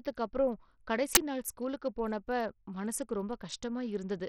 அப்புறம், கடைசி நாள் ஸ்கூலுக்கு போனப்ப மனசுக்கு ரொம்ப கஷ்டமா இருந்தது.